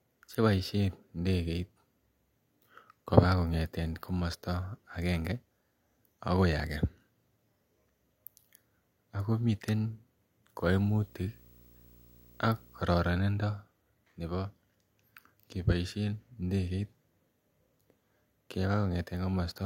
cheboisien ndegeit kobaa kong'eten komosta agenge akoi age. ako miten koimutik ii ak kororonindo nebo keboisien ndegeit kebaa kong'eten komosto